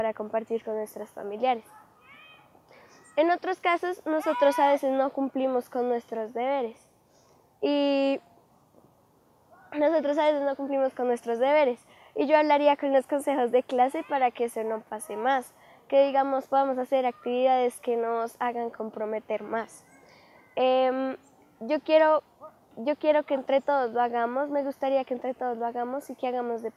para compartir con nuestras familiares. En otros casos, nosotros a veces no cumplimos con nuestros deberes. Y nosotros a veces no cumplimos con nuestros deberes. Y yo hablaría con los consejos de clase para que eso no pase más. Que digamos podamos hacer actividades que nos hagan comprometer más. Em, yo quiero yo quiero que entre todos lo hagamos, me gustaría que entre todos lo hagamos y que hagamos de